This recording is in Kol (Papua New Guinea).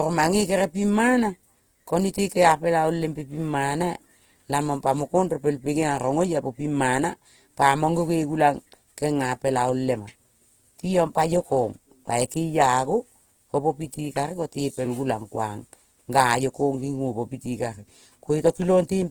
Oro mange kere ping mana ko nete keapela ong lempe ping mana-a. Lamong pa mo kong rempel pe kong rong oia po pim mana-a pamang go ge gulang kengapela ong le ma tiong pa io kong pai keia ngo opopiti kari ko tepel gulang kuang gaio kong ging ngo ipo piti kari. Ko iota kilong tempel